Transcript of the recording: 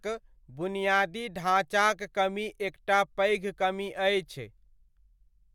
बुनियादी ढाँचाक कमी एकटा पैघ कमी अछि।